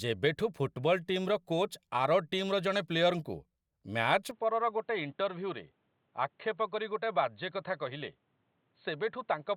ଯେବେଠୁ ଫୁଟ୍‌ବଲ ଟିମ୍‌ର କୋଚ୍‌ ଆର ଟିମ୍‌ର ଜଣେ ପ୍ଲେୟରଙ୍କୁ, ମ୍ୟାଚ୍ ପରର ଗୋଟେ ଇଣ୍ଟରଭ୍ୟୁରେ, ଆକ୍ଷେପ କରି ଗୋଟେ ବାଜେ କଥା କହିଲେ, ସେବେଠୁ ତାଙ୍କ